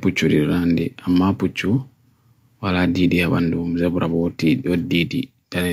puchuri rande, amma puchu bala ddidi abandu, zebrave oti ddidi, tanejim